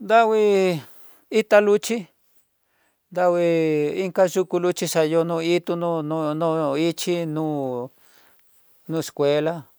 dangui itá luxhi dangui inka luxhi xayono intunó, no no ichi no no escuela